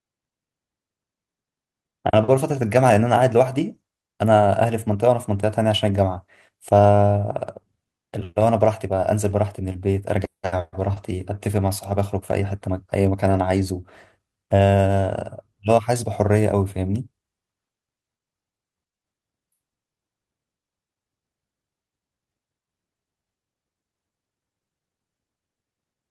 أنا بقول فترة الجامعة لأن أنا قاعد لوحدي أنا أهلي في منطقة وأنا في منطقة تانية عشان الجامعة ف اللي هو أنا براحتي بقى أنزل براحتي من البيت أرجع براحتي أتفق مع صحابي أخرج في أي حتة مك... أي مكان أنا عايزه آه... اللي هو حاسس بحرية أوي فاهمني